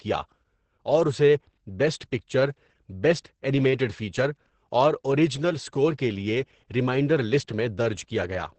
کیا اور اسے best picture, best animated feature, اور اوریجنل اسکور کے لیے 'ریمائینڈر لسٹ' میں درج کیا گیا۔